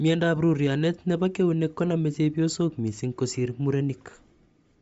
Miandoap rooryonet nepo keunek koname �chepyosok missing' kosir murenik.